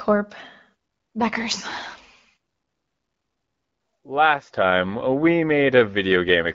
Corp, Beckers. Last time, we made a video game